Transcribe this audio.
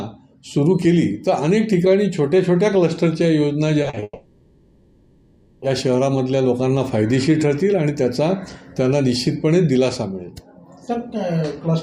सुरू केली तर अनेक ठिकाणी छोट्या छोट्या क्लस्टरच्या योजना ज्या आहेत या शहरामधल्या लोकांना फायदेशीर ठरतील आणि त्याचा त्यांना निश्चितपणे दिलासा मिळेल तर क्लस्टर